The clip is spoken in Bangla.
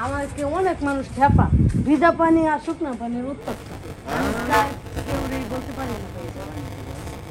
অনেক মানুষ ঠেপা ভিজা পানি আর শুকনো পানির উত্তরটা হ্যাঁ। আমি কেউ বলতে পারি না